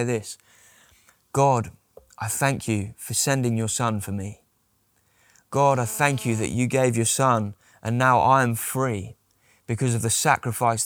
this. God, I thank you for sending your son for me. God, I thank you that you gave your son and now I am free because of the sacrifice